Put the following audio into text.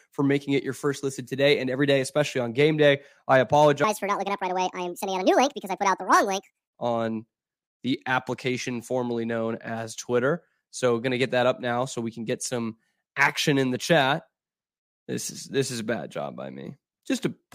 for making it your first listen today and every day, especially on game day. I apologize for not looking up right away. I am sending out a new link because I put out the wrong link on the application formerly known as Twitter. So, going to get that up now so we can get some action in the chat. This is this is a bad job by me just a